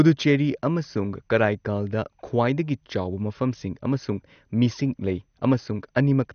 ꯄꯨꯗꯨꯆꯦꯔꯤ ꯑꯃꯁꯨꯡ ꯀꯔꯥꯢꯀꯥꯜꯗ ꯈ꯭ꯋꯥꯏꯗꯒꯤ ꯆꯥꯎꯕ ꯃꯐꯝꯁꯤꯡ ꯑꯃꯁꯨꯡ ꯃꯤꯁꯤꯡ ꯂꯩ, ꯑꯃꯁꯨꯡ ꯑꯅꯤꯃꯛ